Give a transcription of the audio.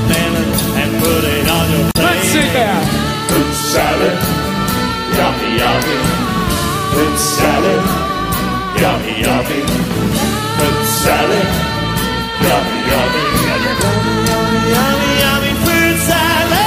melon and put it on your plate. Let's see that. Fruit salad, yummy yummy. Fruit salad, yummy yummy. Fruit salad, yummy yummy. Yummy yummy yummy fruit